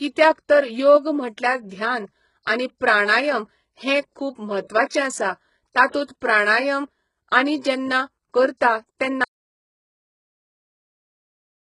कित्याक तर योग म्हटल्यार ध्यान आनी प्राणायम हे खूब म्हत्वाचे आसा तातूंत प्राणायम आमी जेन्ना करतां तेन्ना